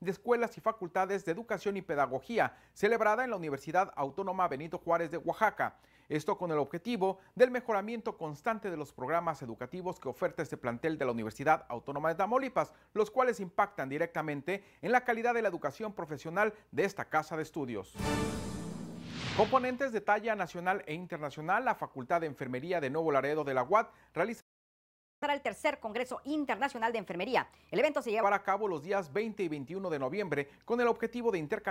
de Escuelas y Facultades de Educación y Pedagogía, celebrada en la Universidad Autónoma Benito Juárez de Oaxaca. Esto con el objetivo del mejoramiento constante de los programas educativos que oferta este plantel de la Universidad Autónoma de Tamaulipas, los cuales impactan directamente en la calidad de la educación profesional de esta casa de estudios. Componentes de talla nacional e internacional, la Facultad de Enfermería de Nuevo Laredo de la UAT realizará el tercer Congreso Internacional de Enfermería. El evento se llevará a cabo los días 20 y 21 de noviembre con el objetivo de intercambiar